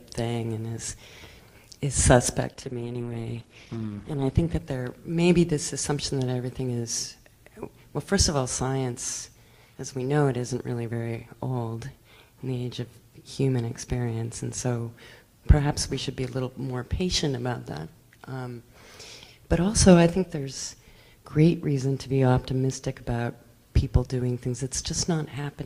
up thing and is is suspect to me anyway. Mm. And I think that there may be this assumption that everything is well first of all science as we know it isn't really very old in the age of human experience and so perhaps we should be a little more patient about that. Um, but also I think there's great reason to be optimistic about people doing things. It's just not happening